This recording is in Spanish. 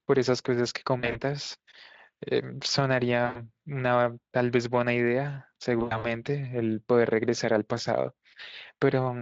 por esas cosas que comentas, eh, sonaría una tal vez buena idea, seguramente, el poder regresar al pasado. Pero